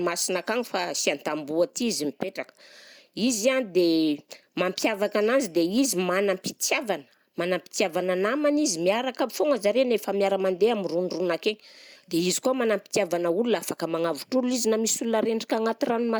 ranomasina akagny fa sy an-tamboho aty izy mipetraka, izy a de mampiavaka ananjy de izy manam-pitiavana, manam-pitiavana namana izy, miaraka aby foagna zare nefa miara-mandeha mirohondroana akeny, dia izy koa manam-pitiavana olona, afaka magnavotra olona izy na misy olona rendrika agnaty ranomasina